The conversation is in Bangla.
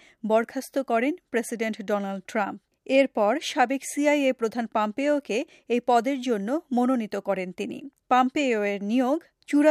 বরখাস্ত করেন প্রেসিডেন্ট ডোনাল্ড ট্রাম্প এরপর সাবেক সিআইএ প্রধান পাম্পেওকে এই পদের জন্য মনোনীত করেন তিনি পাম্পেওয়ের এর নিয়োগ চূড়ান্ত